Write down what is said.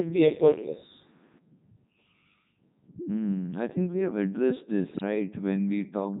be effortless? Hmm. I think we have addressed this right when we talked